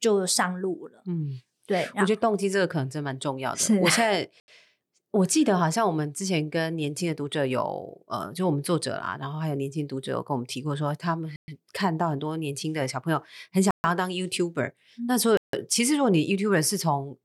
就上路了。嗯，对，我觉得动机这个可能真蛮重要的。我现在。我记得好像我们之前跟年轻的读者有呃，就我们作者啦，然后还有年轻读者有跟我们提过，说他们看到很多年轻的小朋友很想要当 YouTuber。那以其实如果你 YouTuber 是从